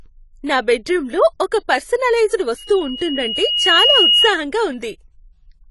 నా బెడ్రూమ్లో ఒక పర్సనలైజ్డ్ వస్తువు ఉంటుందంటే చాలా ఉత్సాహంగా ఉంది.